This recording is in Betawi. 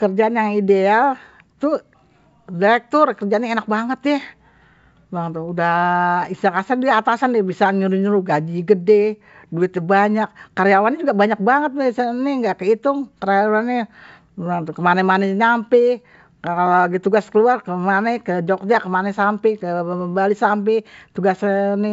Pekerjaan yang ideal tuh direktur istilah kasar die atasan kerjaannye enak banget die gajinye gede, duitnye banyek. karyawannye juga banyak die ga kehitung, ke mane-mane ini sampe. kalo lagi tugas keluar ke jogya sampe ke bali